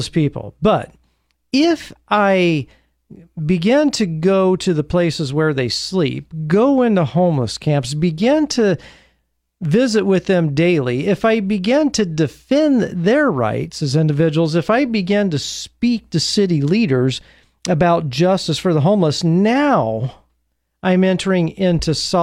people. But if I begin to go to the places where they sleep, go into homeless camps, begin to visit with them daily, if I begin to defend their rights as individuals, if I begin to speak to city leaders about justice for the homeless, now I'm entering into